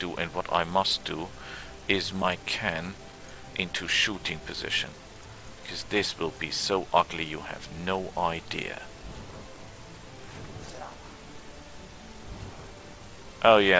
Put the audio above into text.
do and what I must do is I can into shooting position. Because this will be so ugly you have no idea. Oh yeah,